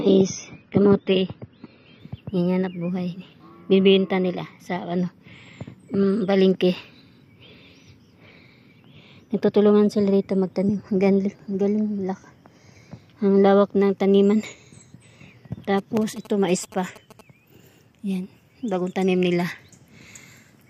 Mais, kamote. Yan yan ang buhay. Binibinta nila sa ano, um, mm, balingke. Nagtutulungan sila dito magtanim. Ang galing, ang galing lak. Ang lawak ng taniman. Tapos, ito mais pa. Yan. Bagong tanim nila.